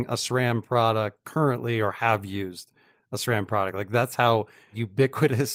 a SRAM product currently or have used a SRAM product. Like that's how ubiquitous